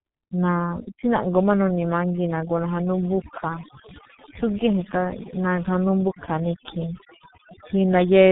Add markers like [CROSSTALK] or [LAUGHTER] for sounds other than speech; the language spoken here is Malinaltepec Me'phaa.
tsí na̱ꞌngo̱o̱ máꞌ nuni̱i̱ mangii̱n, nagoo najanúú mbúkha̱a̱, xúgíin e̱je̱n najanúú mbúkha̱a̱ ná ikhii̱n, [NOISE] tsí ndayá